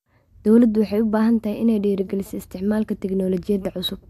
Dawladdu waxay u baahan tahay inay dhiirigeliso isticmaalka tignoolajiyada cusub.